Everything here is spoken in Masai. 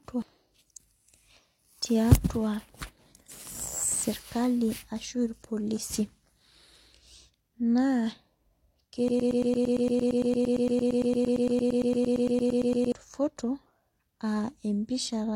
tiatua serkali ashu ilpolisi. Naa photo, aa emoish ataa